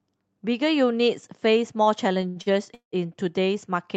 bigger units face more challenges in today's market